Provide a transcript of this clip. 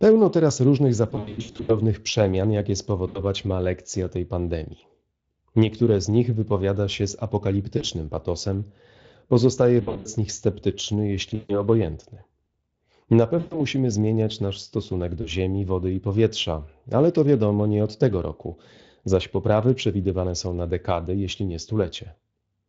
Pełno teraz różnych zapowiedzi cudownych przemian, jakie spowodować ma lekcja tej pandemii. Niektóre z nich wypowiada się z apokaliptycznym patosem, pozostaje wobec nich sceptyczny, jeśli nie obojętny. Na pewno musimy zmieniać nasz stosunek do ziemi, wody i powietrza, ale to wiadomo nie od tego roku, zaś poprawy przewidywane są na dekady, jeśli nie stulecie.